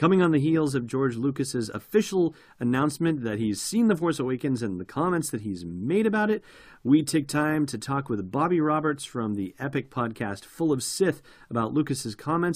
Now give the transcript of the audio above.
coming on the heels of George Lucas's official announcement that he's seen The Force Awakens and the comments that he's made about it. We take time to talk with Bobby Roberts from the epic podcast Full of Sith about Lucas's comments